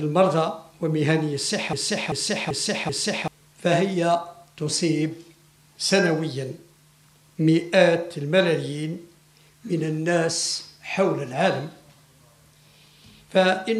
المرضى ومهني الصحة فهي تصيب سنويا مئات الملايين من الناس حول العالم فإن